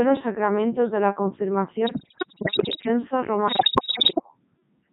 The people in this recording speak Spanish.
los sacramentos de la Confirmación Don Vincenzo Romano párroco.